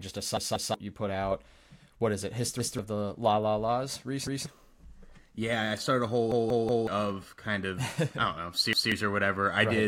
just a side note, you put out what is it? History of the La La Las recently. Yeah, I started a whole history of kind of I don't know series or whatever. I right. did